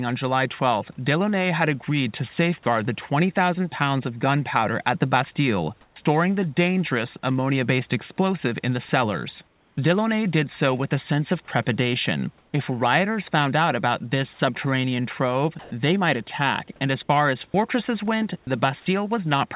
on July 12th, Delaunay had agreed to safeguard the 20,000 pounds of gunpowder at the Bastille, storing the dangerous ammonia based explosive in the cellars. Delaunay did so with a sense of trepidation. If rioters found out about this subterranean trove, they might attack, and as far as fortresses went, the Bastille was not